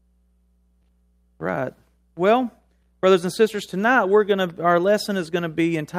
Right. Well, brothers and sisters, tonight we're going to our lesson is going to be